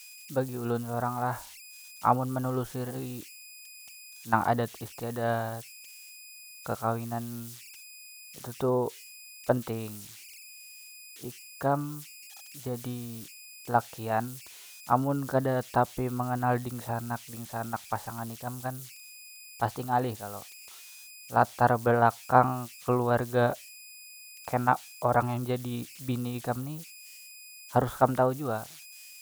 Bagi ulun sorang lah amun menelusuri nang adat istiadat, kakawinan itu tu penting ikam jadi lakian amun kada tapi manganal dingsanak dingsanak pasangan ikam kan pasti ngalih kalo latar belakang keluarga kena orang yang jadi bini ikam nih harus kam tahu jua